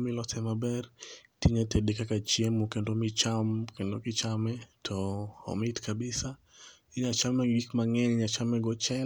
milose maber tinya tede kaka chiemo kendo micham kendo kichame to omit kabisa inyachame gi gikmang'eny inyachame gochele,